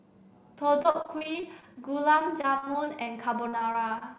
Deodeok Gui Gulab Jamun and Carbonara